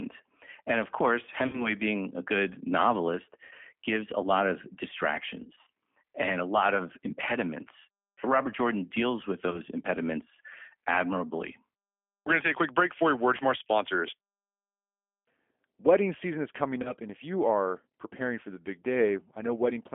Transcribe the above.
and of course, Hemingway, being a good novelist, gives a lot of distractions and a lot of impediments. Robert Jordan deals with those impediments admirably. We're going to take a quick break for a word from our sponsors. Wedding season is coming up, and if you are preparing for the big day, I know wedding